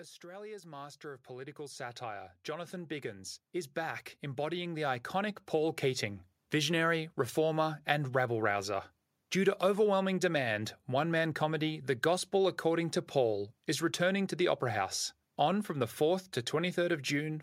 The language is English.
Australia's master of political satire, Jonathan Biggins, is back embodying the iconic Paul Keating, visionary, reformer, and rabble rouser. Due to overwhelming demand, one man comedy The Gospel According to Paul is returning to the Opera House, on from the 4th to 23rd of June